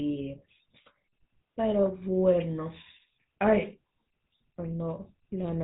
sí. Pero bueno. Ay, no, la